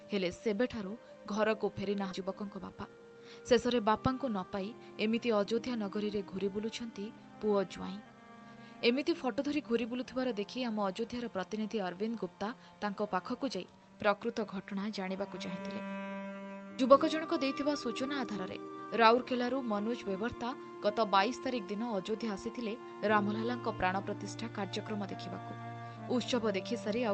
ହେଲେ ସେବେଠାରୁ ଘରକୁ ଫେରି ଯୁବକଙ୍କ ବାପା ଶେଷରେ ବାପାଙ୍କୁ ନ ପାଇ ଏମିତି ଅଯୋଧ୍ୟା ନଗରୀରେ ଘୁରି ବୁଲୁଛନ୍ତି ପୁଅ ଜ୍ୱାଇଁ ଏମିତି ଫଟୋ ଧରି ଘୁରି ବୁଲୁଥିବାର ଦେଖି ଆମ ଅଯୋଧ୍ୟାର ପ୍ରତିନିଧି ଅରବିନ୍ଦ ଗୁପ୍ତା ତାଙ୍କ ପାଖକୁ ଯାଇ ପ୍ରକୃତ ଘଟଣା ଜାଣିବାକୁ ଚାହିଁଥିଲେ ଯୁବକ ଜଣକ ଦେଇଥିବା ସୂଚନା ଆଧାରରେ ରାଉରକେଲାରୁ ମନୋଜ ବେବର୍ତ୍ତା ଗତ ବାଇଶ ତାରିଖ ଦିନ ଅଯୋଧ୍ୟା ଆସିଥିଲେ ରାମଲାଲାଙ୍କ ପ୍ରାଣ ପ୍ରତିଷ୍ଠା କାର୍ଯ୍ୟକ୍ରମ ଦେଖିବାକୁ ଉତ୍ସବ ଦେଖିସାରି